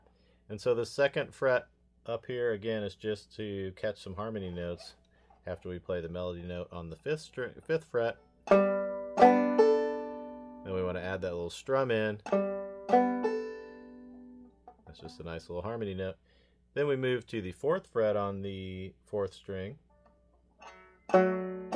And so the second fret up here again is just to catch some harmony notes after we play the melody note on the fifth string, fifth fret. Then we want to add that little strum in. That's just a nice little harmony note. Then we move to the fourth fret on the fourth string. And